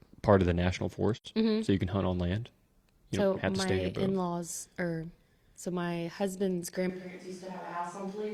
part of the national forest, mm-hmm. so you can hunt on land. You so don't have to my stay in a in-laws or so my husband's grandparents used to have a house on Toledo.